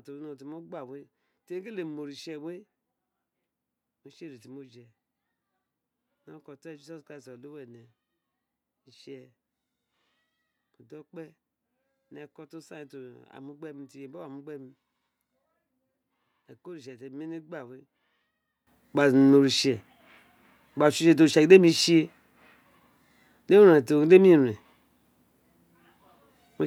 ti o wino ti mo gba we tori gin mo lele oritsewe oritse owun re tsi ere ti moje ni oru ku ijeses christ oluwa ene itse modo kpe nr eko to san ti iyenri bi owa mi mu gbe mi eko oritse ti mo nemi gba we gba ma oritse gba tse utse ti oritse gin di emi tsi éè nì uren ti o gbe me ren owun re